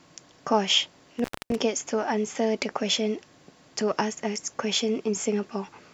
gosh gets to answer the question to ask as question in Singapore